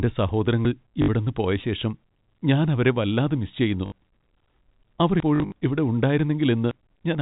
സഹോദരങ്ങൾ ഇവിടന്നു പോയ ശേഷം ഞാൻ അവരെ വല്ലാതെ മിസ് ചെയ്യുന്നു. അവർ ഇപ്പോഴും ഇവിടെ ഉണ്ടായിരുന്നെങ്കിൽ എന്ന് ഞാൻ